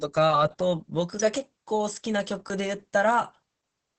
とか、あと、僕が結構好きな曲で言ったら、